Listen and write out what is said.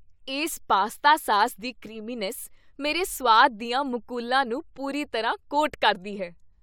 ਇਸ pasta sauce ਦੀ creaminess ਮੇਰੇ ਸੁਆਦ ਦੀਆਂ ਮੁਕੁਲਾਂ ਨੂੰ ਪੂਰੀ ਤਰ੍ਹਾਂ ਕੋਟ ਕਰਦੀ ਹੈ।